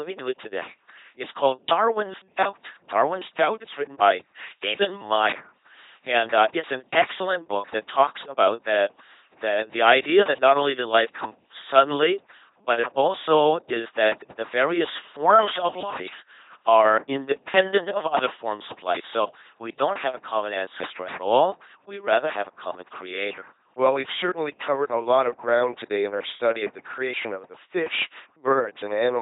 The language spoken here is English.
let me do it today. It's called Darwin's Doubt. Darwin's Doubt. It's written by Stephen Meyer. And uh, it's an excellent book that talks about that, that the idea that not only did life come suddenly, but it also is that the various forms of life are independent of other forms of life. So we don't have a common ancestor at all. We rather have a common creator. Well, we've certainly covered a lot of ground today in our study of the creation of the fish, birds, and animals